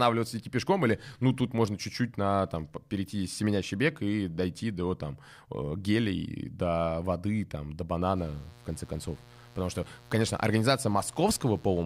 останавливаться идти пешком или, ну, тут можно чуть-чуть на, там, перейти с семенящий бег и дойти до, там, э, гелей, до воды, там, до банана, в конце концов. Потому что, конечно, организация московского